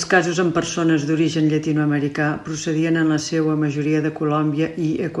casos en persones d'origen llatinoamericà procedien en la seua majoria de Colòmbia i